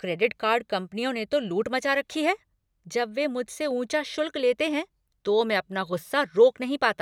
Credit card कंपनियों ने तो लूट मचा रखी हैं। जब वे मुझसे ऊंचा शुल्क लेते हैं तो मैं अपना गुस्सा रोक नहीं पाता।